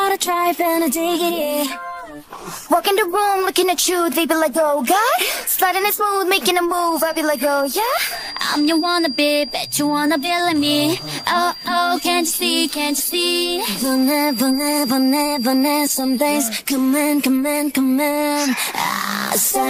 gotta try from the diggity. Walk in the room, looking at you, they be like, oh god. Sliding it smooth, making a move, I be like, oh yeah. I'm your be, bet you wanna be like me. Oh oh, can't you see, can't you see? Never, never, never, never, some days. Come in, come in, come in. Ah. Seven,